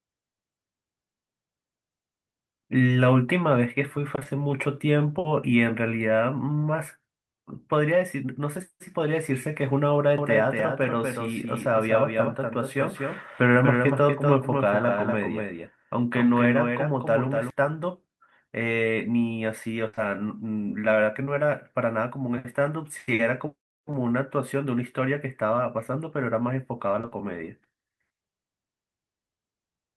La última vez que fui fue hace mucho tiempo y en realidad más Podría decir, no sé si podría decirse que es una obra de teatro, pero sí, o sea, había bastante actuación, pero era más que todo como enfocada a la comedia. Aunque no era como tal un stand-up, eh, ni así, o sea, n- n- la verdad que no era para nada como un stand-up, sí era como como una actuación de una historia que estaba pasando, pero era más enfocada a la comedia.